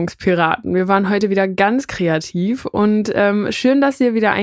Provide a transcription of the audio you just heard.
Berufsfindungspiraten. Wir waren heute wieder ganz kreativ und ähm, schön, dass ihr wieder